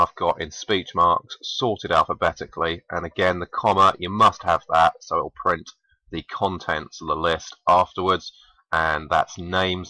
I've got in speech marks sorted alphabetically, and again the comma, you must have that, so it'll print the contents of the list afterwards, and that's names,